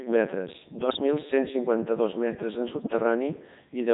metres, dos mil cent cinquanta-dos metres en subterrani i deu